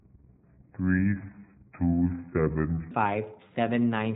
three two seven five seven nine